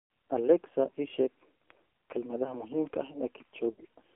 alexa ii sheeg kelmadaha muhiimka ah ee kipchoge